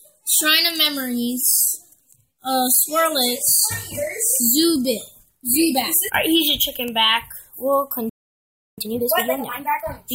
Shrine of Memories. Uh, Swirlix. Zubit. Zubat. Alright, here's your chicken back. We'll continue this what, video like now.